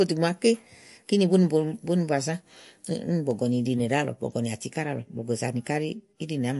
dò ìgbè màaké kíni búni ba zã úni bɔ̀gɔ̀nì ìɖinè ɖálɔ̀ɔ bɔ̀gɔ̀nì àtiká ɖálɔ̀ɔ, bògòzè àni ká ɖì íɖìnè àámi